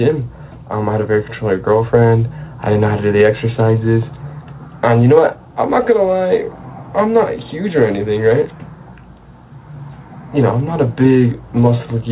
gym um, I had a very controlling girlfriend I didn't know how to do the exercises. And you know what? I'm not gonna lie, I'm not huge or anything, right? You know, I'm not a big muscular